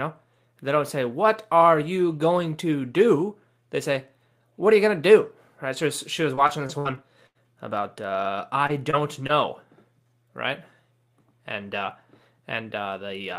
know, they don't say what are you going to do. They say what are you gonna do. Right? So she was watching this one about uh, I don't know, right? And uh, and uh, the uh,